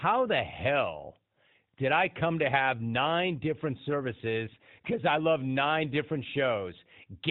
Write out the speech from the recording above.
How the hell did I come to have nine different services because I love nine different shows?